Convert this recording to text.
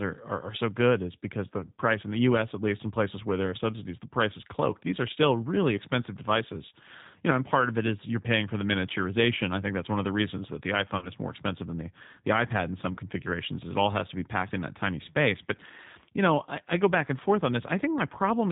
are, are, are, so good is because the price in the U.S. at least in places where there are subsidies, the price is cloaked. These are still really expensive devices, you know. And part of it is you're paying for the miniaturization. I think that's one of the reasons that the iPhone is more expensive than the the iPad in some configurations. Is it all has to be packed in that tiny space, but you know, I, I, go back and forth on this. I think my problem